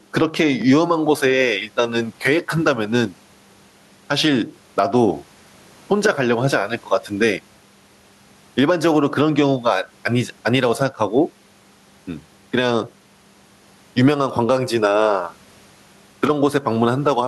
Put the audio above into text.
그렇게 위험한 곳에 일단은 계획한다면은, 사실 나도 혼자 가려고 하지 않을 것 같은데, 일반적으로 그런 경우가 아- 아니, 아니라고 생각하고, 음, 그냥 유명한 관광지나 그런 곳에 방문한다고